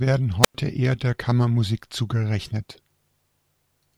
werden heute eher der Kammermusik zugerechnet.